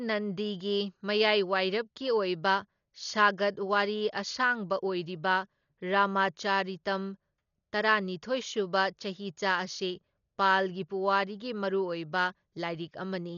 ꯅꯟꯗꯤꯒꯤ ꯃꯌꯥꯏꯋꯥꯏꯔꯞꯀꯤ ꯑꯣꯏꯕ ꯁꯥꯒꯠ ꯋꯥꯔꯤ ꯑꯁꯥꯡꯕ ꯑꯣꯏꯔꯤꯕ ꯔꯥꯃꯥꯆꯔꯤꯇꯝ ꯇꯔꯥꯅꯤꯊꯣꯢꯁꯨꯕ ꯆꯍꯤꯆꯥ ꯑꯁꯤ ꯄꯥꯜꯒꯤ ꯄꯨꯋꯥꯔꯤꯒꯤ ꯃꯔꯨꯑꯣꯏꯕ ꯂꯥꯏꯔꯤꯛ ꯑꯃꯅꯤ꯫